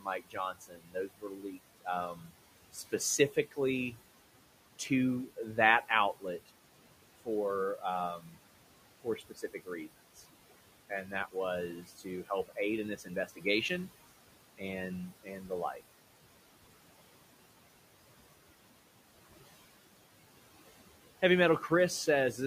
Mike Johnson. Those were leaked um, specifically to that outlet for um, for specific reasons, and that was to help aid in this investigation and and the like. Heavy Metal Chris says, Is